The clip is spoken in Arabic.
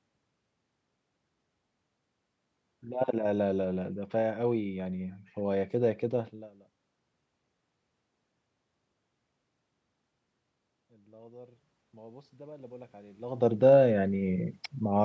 لا لا لا لا لا ده فايق قوي يعني هو يا كده يا كده لا لا الاخضر ما هو بص ده بقى اللي بقولك عليه الاخضر ده يعني ما